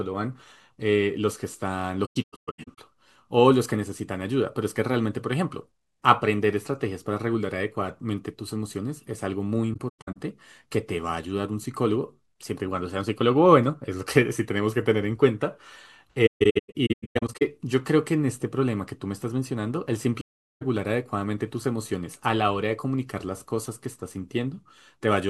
solo van eh, los que están loquitos, por ejemplo, o los que necesitan ayuda. Pero es que realmente, por ejemplo, aprender estrategias para regular adecuadamente tus emociones es algo muy importante que te va a ayudar un psicólogo, siempre y cuando sea un psicólogo bueno, es lo que sí tenemos que tener en cuenta, eh, y digamos que yo creo que en este problema que tú me estás mencionando, el simple regular adecuadamente tus emociones a la hora de comunicar las cosas que estás sintiendo, te va a ayudar